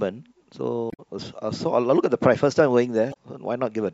so I s~ I saw a lo~ look at the price first then I going there why not give a